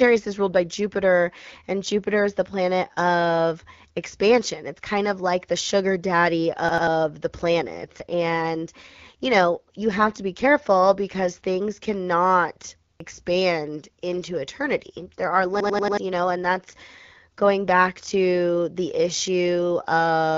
is ruled by Jupiter, and Jupiter is the planet of expansion. It's kind of like the sugar daddy of the planets. And, you know, you have to be careful because things cannot expand into eternity. There are limits, you know, and that's going back to the issue of